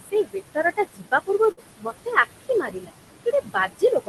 ସେ ୱେଟରଟା ଯିବା ପୂର୍ବରୁ ମତେ ଆଖିମାରିଲା । କେଡ଼େ ବାଜେ ଲୋକଟା ମ!